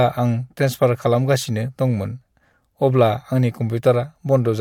आं ट्रेन्सफार खालामगासिनो दंमोन, अब्ला आंनि कमप्युटारा बन्द